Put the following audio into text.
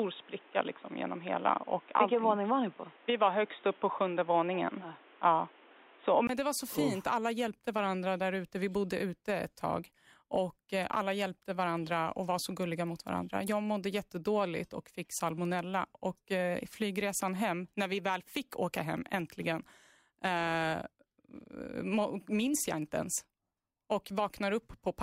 spricka liksom genom hela. Och Vilken våning var ni på? Vi var högst upp på sjunde våningen. Ah. Ja. Så, men det var så fint, oh. alla hjälpte varandra där ute. Vi bodde ute ett tag och eh, alla hjälpte varandra och var så gulliga mot varandra. Jag mådde jättedåligt och fick salmonella och eh, flygresan hem, när vi väl fick åka hem äntligen, eh, minns jag inte ens och vaknar upp på